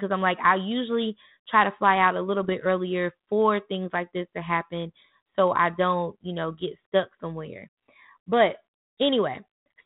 because I'm like, I usually try to fly out a little bit earlier for things like this to happen so I don't, you know, get stuck somewhere. But anyway,